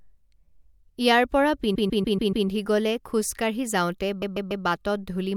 ইয়াৰ পৰা পিন্ধি গলে খোজকাঢ়ি যাওঁতে বাটত ধূলি